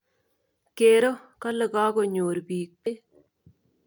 Kerei kole kakonyor piik peek .